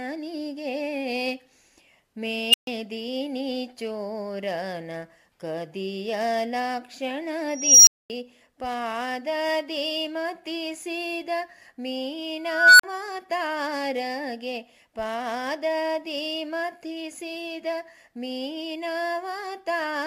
मेदिनी चोरन ಕದಿಯ ಲಕ್ಷಣದಿ ಪಾದದಿ ಮತಿಸಿದ ಮೀನವತಾರಗೆ ಪಾದದಿ ಮತಿಸಿದ ಮೀನವತಾರಗೆ